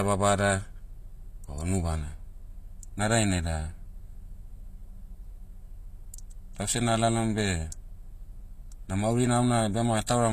babada, o unu bana. Na dainai da, lause nalalom beh, na mauri namna bema tauram